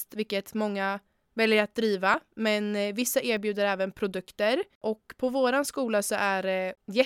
vilket många väljer att driva, men eh, vissa erbjuder även produkter. Och på vår skola så är det